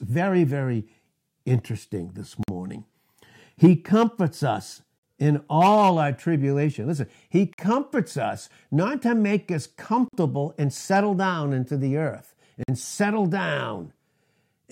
very, very interesting this morning. He comforts us in all our tribulation. Listen, He comforts us not to make us comfortable and settle down into the earth and settle down